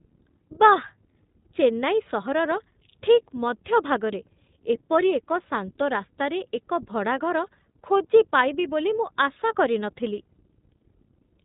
ବାଃ! ଚେନ୍ନାଇ ସହରର ଠିକ୍ ମଧ୍ୟଭାଗରେ ଏପରି ଏକ ଶାନ୍ତ ରାସ୍ତାରେ ଏକ ଭଡ଼ାଘର ଖୋଜି ପାଇବି ବୋଲି ମୁଁ ଆଶା କରି ନଥିଲି।